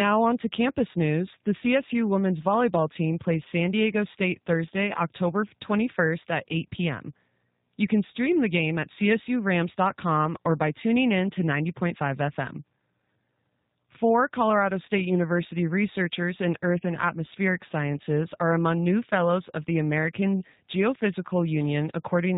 Now, on to campus news. The CSU women's volleyball team plays San Diego State Thursday, October 21st at 8 p.m. You can stream the game at csurams.com or by tuning in to 90.5 FM. Four Colorado State University researchers in Earth and Atmospheric Sciences are among new fellows of the American Geophysical Union, according